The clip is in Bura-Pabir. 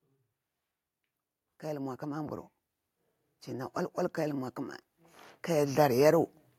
ka hyel mauƙamamburu jirna ol'ola ka hyel tharyane